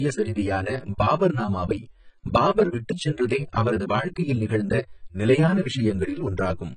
சுயசரிதையான பாபர்நாமாவை பாபர் விட்டுச் சென்றதே அவரது வாழ்க்கையில் நிகழ்ந்த நிலையான விஷயங்களில் ஒன்றாகும்.